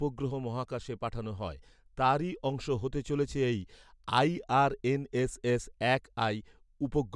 উপগ্রহ মহাকাশে পাঠানো হয়, তারই অংশ হতে চলেছে এই আই.আর.এন.এস.এস এক আই উপগ্রহ